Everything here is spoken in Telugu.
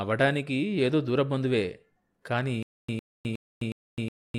అవడానికి ఏదో దూర బంధువే కానీ